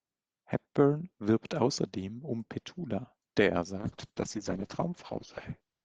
Hepburn wirbt außerdem um Petula, der er sagt, dass sie seine Traumfrau sei.